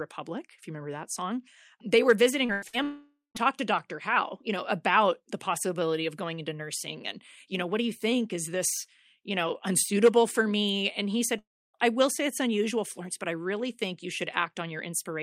Republic, if you remember that song. They were visiting her family talked to Dr. Howe, you know, about the possibility of going into nursing and, you know, what do you think? Is this you know, unsuitable for me. And he said, I will say it's unusual, Florence, but I really think you should act on your inspiration.